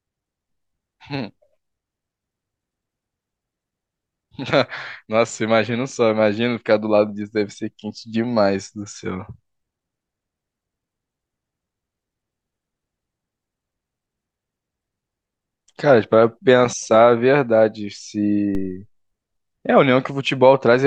Nossa, imagina só, imagina ficar do lado disso, deve ser quente demais do céu. Cara, para pensar a verdade, se é a união que o futebol traz é